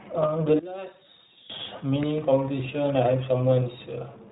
uh the last meaning conversation I have with someone is uh